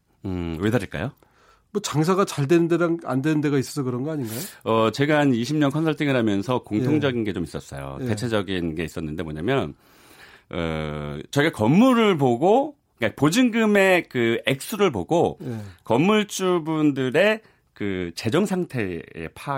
음, 왜 다를까요? 뭐 장사가 잘 되는 데랑 안 되는 데가 있어서 그런 거 아닌가요? 어, 제가 한 20년 컨설팅을 하면서 공통적인 예. 게좀 있었어요. 예. 대체적인 게 있었는데 뭐냐면 어, 저희가 건물을 보고 그러니까 보증금의 그 액수를 보고 예. 건물주분들의 그 재정 상태에 파악이